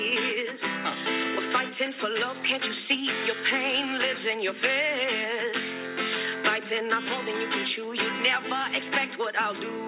ears. Huh. We're fighting for love, can't you see? Your pain lives in your face. Biting off more than you can chew. You'd never expect what I'll do.